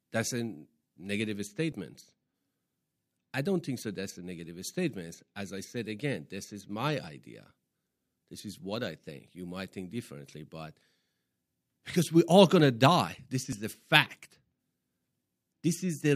that's a negative statement. I don't think so. That's a negative statement. As I said again, this is my idea. This is what I think. You might think differently, but because we're all going to die. This is the fact. This is the